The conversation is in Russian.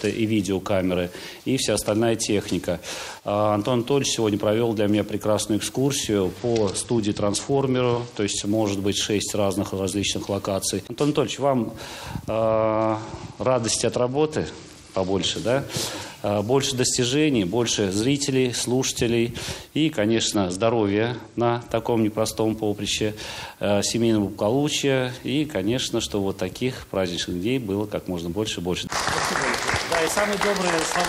и видеокамеры, и вся остальная техника. А, Антон Анатольевич сегодня провел для меня прекрасную экскурсию по студии «Трансформеру», то есть, может быть, шесть разных различных локаций. Антон Анатольевич, вам э, радости от работы побольше, да? Э, больше достижений, больше зрителей, слушателей и, конечно, здоровья на таком непростом поприще, э, семейного благополучия и, конечно, что вот таких праздничных дней было как можно больше и больше. Спасибо. Да, и самые добрые слова